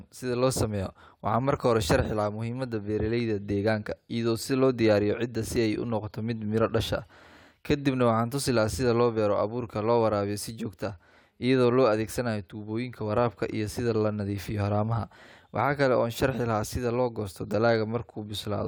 loo sameeyo, waxaan marka hore sharxi lahaa muhiimada beeralayda deegaanka iyo sida loo diyaariyo ciidda si ay u noqoto mid miro dhasha. Kadibna waxaan tusi lahaa sida loo beero abuurka, loo waraabiyo si joogto ah iyadoo la adeegsanayo tuubooyinka waraabka, iyo sida loo nadiifiyo haramaha. Waxa kale oo aan sharxi lahaa sida loo goosto dalagga marka uu bislaado.